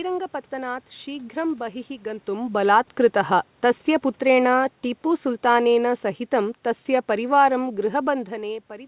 श्रीरङ्गपत्तनात् शीघ्रं बहिः गन्तुं बलात्कृतः, तस्य पुत्रेण टीपुसुल्तानेन सहितं तस्य परिवारं गृहबन्धने